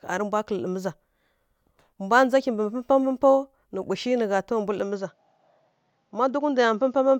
Ƙha rǝ mbwa kǝlǝ lǝ miza. Mbwa ndza kimbǝ mpǝ mpǝw nǝ ɓushi nǝ gha tawa mbu lǝ miza, má duk ndwa mpǝmpa